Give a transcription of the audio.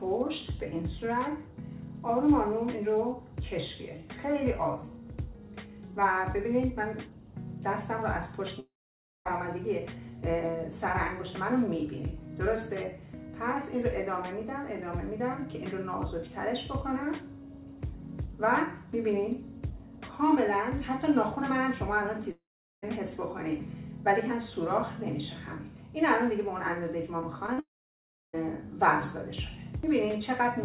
پشت به این صورت آروم آروم این رو کش بیاریم خیلی آروم و ببینید من دستم رو از پشت برامندگی سر انگشت من رو میبینید درسته پس این رو ادامه میدم ادامه میدم که این رو نازکترش بکنم و میبینید کاملا حتی ناخون منم شما الان تیزیش حس بکنید ولی هم سوراخ نمیشه خمید این الان دیگه به اون اندازه که ما میخوایم ورز داده شده میبینید چقدر